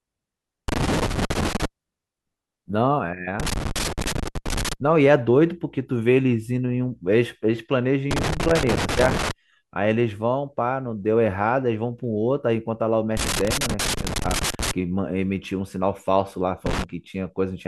não, é. Não, e é doido porque tu vê eles indo em um. Eles, eles planejam em um planeta, certo? Aí eles vão, pá, não deu errado, eles vão para um outro. Aí enquanto tá lá o Matt Damon, né, que tentar, que ma- emitiu um sinal falso lá, falando que tinha coisa, não tinha